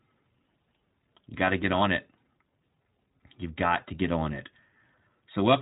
you got to get on it. You've got to get on it. So welcome